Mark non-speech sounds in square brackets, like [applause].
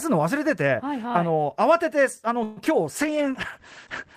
するの忘れてて、はいはい、あの慌ててあの今日1000円 [laughs]